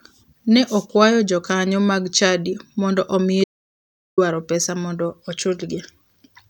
Ne okwayo jokanyo mag chadi mondo omiye dwaro pesa mondo ochulgi.